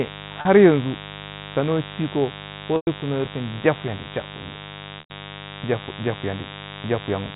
ner chewa tu soma dedemo sou ko kuno yir kin kwalau sou ko kuno yir kin kongye konye har yanzu ka nuwa chi ko koyi ku nuwo cheu kun